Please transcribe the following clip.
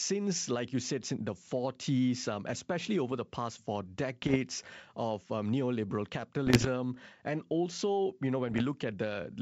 since, like you said, since the 40s, um, especially over the past four decades of um, neoliberal capitalism, and also, you know, when we look at the